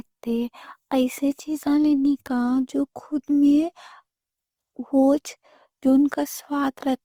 سکتے؟ ایسے چیزیں لینے کا جو خود میں ہی جن کا سواد رہتا،